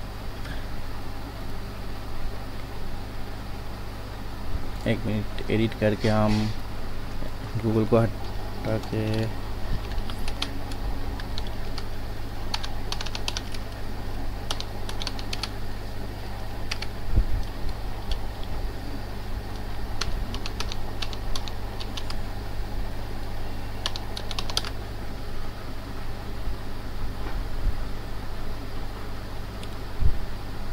एक minute edit करके हम गूगल को हटा के